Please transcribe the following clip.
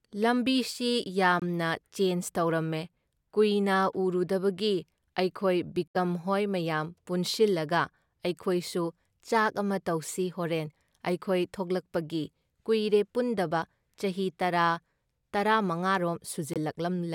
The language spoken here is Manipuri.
ꯂꯝꯕꯤꯁꯤ ꯌꯥꯝꯅ ꯆꯦꯟꯖ ꯇꯧꯔꯝꯃꯦ, ꯀꯨꯏꯅ ꯎꯔꯨꯗꯕꯒꯤ ꯑꯩꯈꯣꯏ ꯕꯤꯀꯝꯍꯣꯏ ꯃꯌꯥꯝ ꯄꯨꯟꯁꯤꯜꯂꯒ ꯑꯩꯈꯣꯏꯁꯨ ꯆꯥꯛ ꯑꯃ ꯇꯧꯁꯤ ꯍꯣꯔꯦꯟ, ꯑꯩꯈꯣꯏ ꯊꯣꯛꯂꯛꯄꯒꯤ ꯀꯨꯏꯔꯦ ꯄꯨꯟꯗꯕ ꯆꯍꯤ ꯇꯔꯥ ꯇꯔꯥꯡꯃꯉꯥꯔꯣꯝ ꯁꯨꯖꯤꯜꯂꯛꯂꯝꯂꯅꯤ꯫